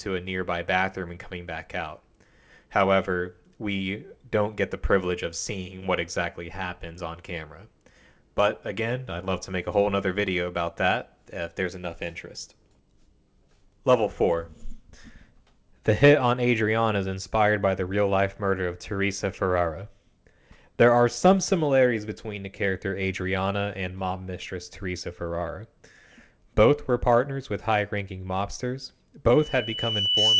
into a nearby bathroom and coming back out. However, we don't get the privilege of seeing what exactly happens on camera. But again, I'd love to make a whole nother video about that if there's enough interest. Level 4 the hit on Adriana is inspired by the real life murder of Teresa Ferrara. There are some similarities between the character Adriana and mob mistress Teresa Ferrara. Both were partners with high ranking mobsters, both had become informants to